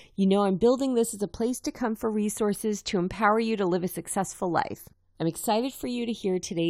you know I'm building this as a place to come for resources to empower you to live a successful life. I'm excited for you to hear today's